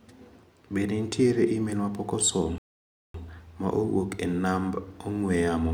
Bende nitiere imel ma pok osom ma owuok e namab ong'ue yamo